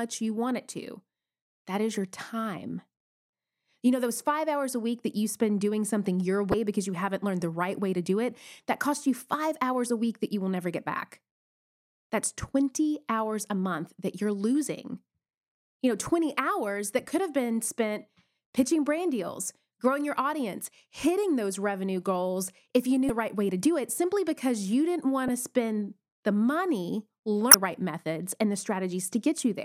much you want it to. That is your time. You know, those five hours a week that you spend doing something your way because you haven't learned the right way to do it, that costs you five hours a week that you will never get back. That's 20 hours a month that you're losing. You know, 20 hours that could have been spent pitching brand deals, growing your audience, hitting those revenue goals if you knew the right way to do it, simply because you didn't want to spend the money learning the right methods and the strategies to get you